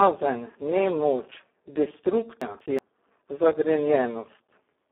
Kazen, nemoč, destrukcija, zagrenjenost.